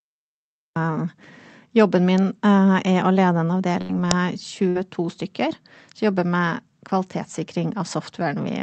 Um, jobben min uh, er å lede en avdeling med 22 stykker som jobber med kvalitetssikring av softwaren vi